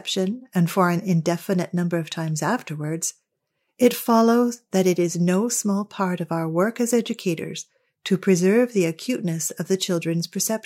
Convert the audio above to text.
reception and for an indefinite number of times afterwards, it follows that it is no small part of our work as educators to preserve the acuteness of the children's perceptions